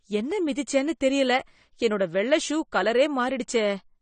என்ன மிதிச்சேன்னு தெரியல, என்னோட வெள்ளை ஷூ கலரே மாறிடுச்சே,